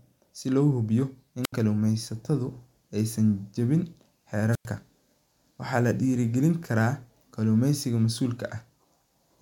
si lohubiyo in kalumeysatadu ay san jawin herarka, waxa ladirigalinkaraa kalumeysiga masulka ah,